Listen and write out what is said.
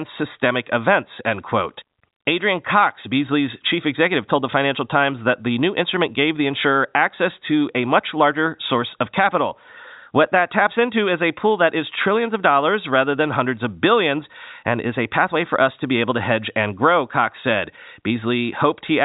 systemic events, end quote. Adrian Cox, Beazley's chief executive, told the Financial Times that the new instrument gave the insurer access to a much larger source of capital. What that taps into is a pool that is trillions of dollars rather than hundreds of billions and is a pathway for us to be able to hedge and grow, Cox said. Beazley hoped, he